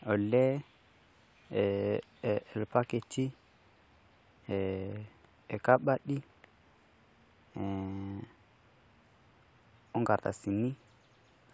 olee, ilbaketi, ilkabati, o nkartasini,